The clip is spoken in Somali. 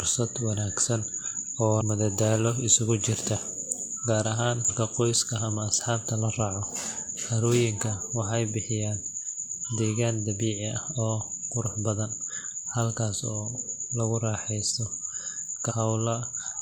fursad wanaagsan oo madadaalo isugu jirta, gaar ahaan marka qoyska ama asxaabta la raaco. Harooyinka waxay bixiyaan deegaan dabiici ah oo qurux badan, halkaas oo lagu raaxaysan hawlo